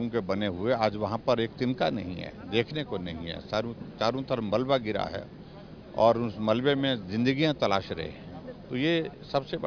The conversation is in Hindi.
के बने हुए आज वहाँ पर एक तिनका नहीं है देखने को नहीं है चारों चारों तरफ मलबा गिरा है और उस मलबे में जिंदगियाँ तलाश रहे हैं तो ये सबसे